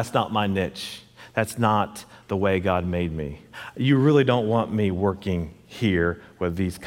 that's not my niche. That's not the way God made me. You really don't want me working here with these